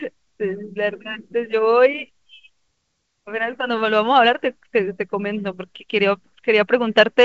Entonces, la verdad, entonces yo voy Verás, Cuando volvamos a hablar te, te, te comento porque quería, quería preguntarte,